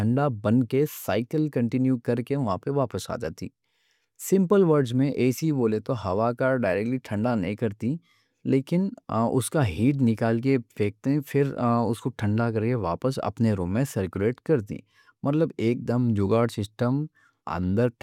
ٹھنڈا بن کے سائیکل کنٹینیو کر کے واپس آ جاتی۔ سمپل ورڈز میں، اے سی بولے تو ہوا کو ڈائریکٹلی ٹھنڈا نہیں کرتی، لیکن اس کا ہیٹ نکال کے پھیکتے ہیں۔ پھر اُس کو ٹھنڈا کر کے واپس اپنے روم میں سرکولیٹ کرتی۔ مطلب ایک دم جگاڑ، سسٹم اندر